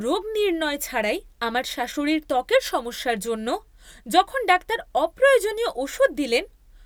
রোগ নির্ণয় ছাড়াই আমার শাশুড়ির ত্বকের সমস্যার জন্য, যখন ডাক্তার অপ্রয়োজনীয় ওষুধ দিলেন